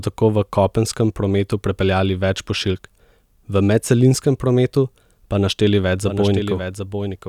tako v kopenskem prometu prepeljali več pošiljk, v medcelinskem prometu pa našteli več zabojnikov.